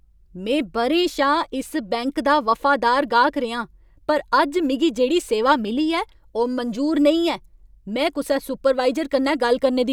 में ब'रें शा इस बैंक दा वफादार गाह्क रेहा आं, पर अज्ज मिगी जेह्ड़ी सेवा मिली ऐ ओह् मंजूर नेईं ऐ। में कुसै सुपरवायजर कन्नै गल्ल करने दी